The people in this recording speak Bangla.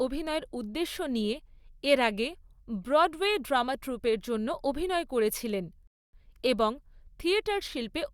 অভিনয়ের উদ্দেশ্য নিয়ে এর আগে ব্রডওয়ে ড্রামা ট্রুপের জন্য অভিনয় করেছিলেন এবং থিয়েটার শিল্পে